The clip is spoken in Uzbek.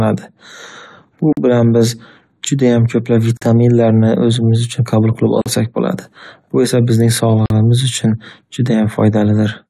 U bilan biz judayam ko’plab vitaminlarni o’zimiz uchun qabul qilib olsak bo’ladi. Bu esa bizning sog’ligimiz uchun judayam foydalidir.